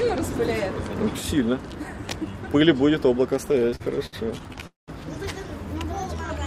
Сильно распыляет? Сильно. Пыли будет, облако стоять хорошо.